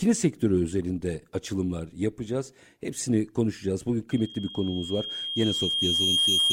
sektörü özelinde açılımlar yapacağız. Hepsini konuşacağız. Bugün kıymetli bir konumuz var. Yenesoft yazılım CEO'su